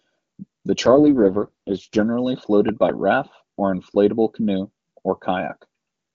The Charley River is generally floated by raft or inflatable canoe or kayak.